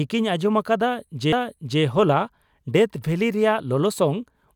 ᱴᱷᱤᱠᱤᱧ ᱟᱧᱡᱚᱢ ᱟᱠᱟᱫᱟ ᱡᱮ ᱦᱚᱞᱟ ᱰᱮᱛᱷ ᱵᱷᱮᱞᱤ ᱨᱮᱭᱟᱜ ᱞᱚᱞᱚᱥᱚᱝ